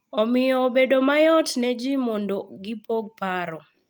Omiyo obedo mayot ne ji mondo gipog paro